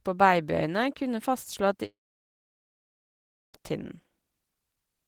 på babyøyne kunne fastslå at det netthinnen.